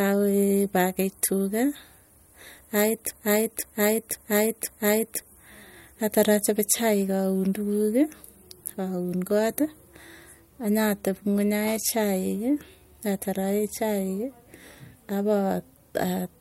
awee pakei tuga aitu atar achape chaiki aun tukuuki, aun kot i anyatepungweny ae chaik. Atar ae chaiki apakwerii